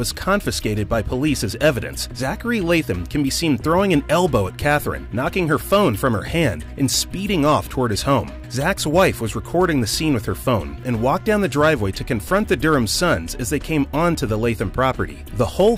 was confiscated by police as evidence, Zachary Latham can be seen throwing an elbow at Catherine, knocking her phone from her hand, and speeding off toward his home. Zach's wife was recording the scene with her phone and walked down the driveway to confront the Durham sons as they came onto the Latham property. The whole